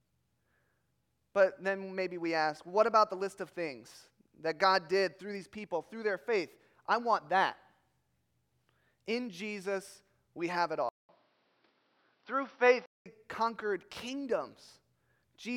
But then maybe we ask, what about the list of things that God did through these people, through their faith? I want that. In Jesus, we have it all. Through faith, they conquered kingdoms.